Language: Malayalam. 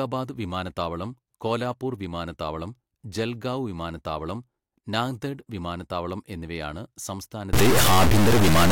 ഔറംഗബാദ് വിമാനത്താവളം, കോലാപൂർ വിമാനത്താവളം, ജൽഗാവ് വിമാനത്താവളം, നാന്ദെഡ് വിമാനത്താവളം എന്നിവയാണ് സംസ്ഥാനത്തെ ആഭ്യന്തര